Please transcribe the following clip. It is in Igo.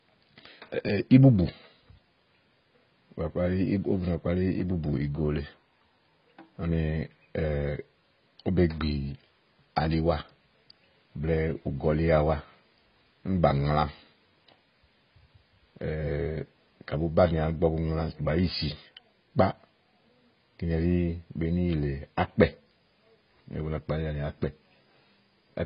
íbùbù ówó bà kpalí ibùbù ìgò lèe úni be gbì aliwa blɛ̀ɛ ùgɔ̀li àwa úni bà ŋla ka bùú banìià ígbɔ bu ŋla bàá yi zìi kíni ɛɖí bèé ni yìlè ákpɛ̀ li ba kpalíà ni ákpɛ̀,